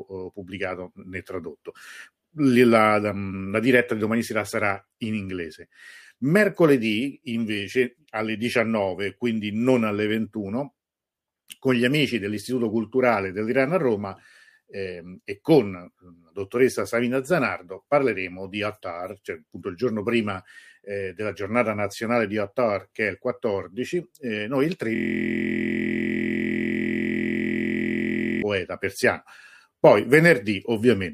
uhm, pubblicato né tradotto. La, la, mhmm, la, diretta di domani sera sarà in inglese. Mercoledì invece alle 19, quindi non alle 21, con gli amici dell'Istituto Culturale dell'Iran a Roma eh, e con mm, la dottoressa Savina Zanardo parleremo di Attar, cioè appunto il giorno prima eh, della giornata nazionale di Attar che è il 14, eh, noi il 13 poeta persiano. Poi venerdì, ovviamente,